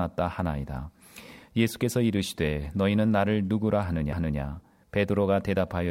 하나이다. 예수께서 이르시되 너희는 나를 누구라 하느냐 베드로가 대답하여